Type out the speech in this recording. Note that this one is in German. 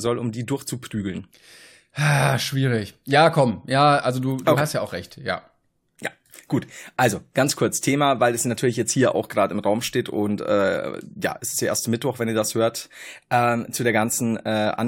soll, um die durchzuprügeln. Ah, schwierig. Ja, komm. Ja, also du, du okay. hast ja auch recht. Ja. Ja, gut. Also ganz kurz Thema, weil es natürlich jetzt hier auch gerade im Raum steht und äh, ja, es ist der erste Mittwoch, wenn ihr das hört, ähm, zu der ganzen äh,